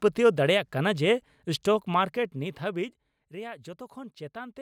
ᱯᱟᱹᱛᱭᱟᱹᱣ ᱫᱟᱲᱮᱭᱟᱜ ᱠᱟᱱᱟ ᱡᱮ ᱥᱴᱚᱠ ᱢᱟᱨᱠᱮᱴ ᱱᱤᱛ ᱦᱟᱹᱵᱤᱡ ᱨᱮᱭᱟᱜ ᱡᱚᱛᱚᱠᱷᱚᱱ ᱪᱮᱛᱟᱱ ᱛᱮ